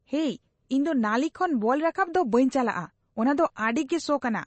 ᱦᱮᱭ, ᱤᱧ ᱫᱚ ᱱᱟᱹᱞᱤ ᱠᱷᱚᱱ ᱵᱚᱞ ᱨᱟᱠᱟᱵ ᱫᱚ ᱵᱟᱹᱧ ᱪᱟᱞᱟᱜ ᱠᱟᱱᱟ ᱾ ᱚᱱᱟ ᱫᱚ ᱟᱹᱰᱤᱜᱮ ᱥᱚ ᱠᱟᱱᱟ